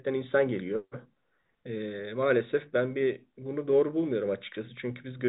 insan geliyor. E, maalesef ben bir bunu doğru bulmuyorum açıkçası. Çünkü biz